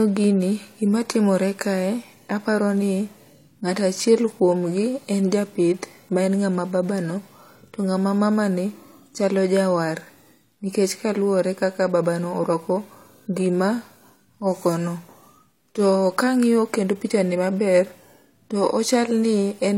gini, gima timore kae aparo ni ng'atachiel kuom gi en japith ma en ng'ama baba no. To ng'ama mama ni chalo ja war, nikech kaluwore kaka baba no orwako gima oko no. To kang'iyo kendo picha ni maber, to ochal ni en